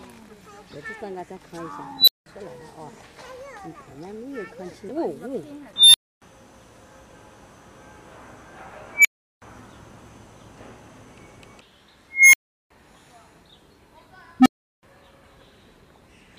我就咱大家看一下，出来了哦。你看那没有关系。